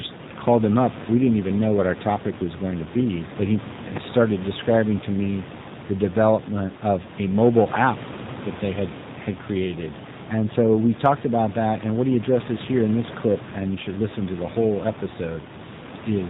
first called him up, we didn't even know what our topic was going to be, but he started describing to me the development of a mobile app that they had had created. And so we talked about that and what he addresses here in this clip and you should listen to the whole episode is